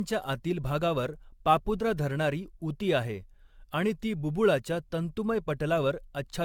आतील भागावर पापुद्रा धरणारी ऊती आहे आणि ती बुबुळाच्या तंतुमय पटलावर आच्छादन